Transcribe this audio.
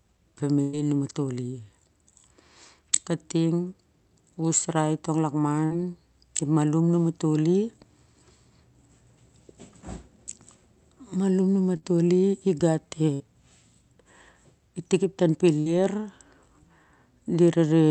fameli a num ma tol i kating ep usrai tong ahlak man nu matoli man nu matoli igat i tik ep tan peler de re re